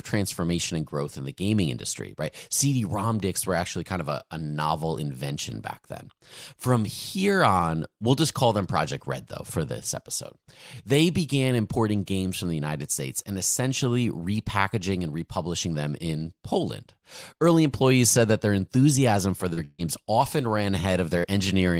of transformation and growth in the gaming industry, right? CD ROM discs were actually kind of a, a novel invention back then. From here on, we'll just call them Project Red, though, for this episode. They began importing games from the United States and essentially repackaging and republishing them in Poland. Early employees said that their enthusiasm for their games often ran ahead of their engineering